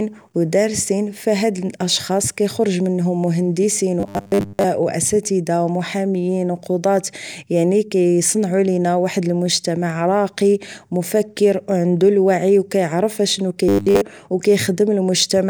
و دارسين وفهاد الاشخاص كيخرج منهم مهندسين اطباء و اساتذة و محاميين و قضاة يعني كيصنعو لينا واحد المجتمع راقي مفكر و عندو الوعي كيعرف اشنو كيدير و كيخدم المجتمع